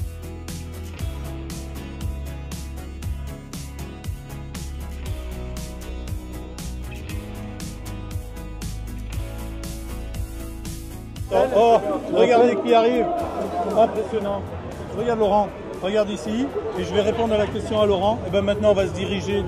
Oh, regardez qui arrive. Impressionnant. Regarde Laurent. Regarde ici, et je vais répondre à la question à Laurent. Et eh ben maintenant, on va se diriger